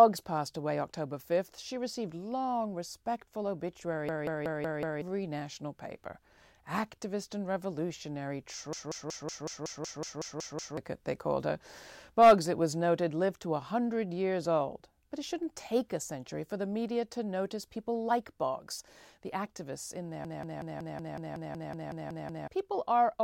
passed away October 5th, she received long, respectful obituaries every national paper. Activist and revolutionary, trailblazer, advocate, they called her. Boggs, it was noted, lived to a 100 years old. But it shouldn't take a century for the media to notice people like Boggs, the activists in their People are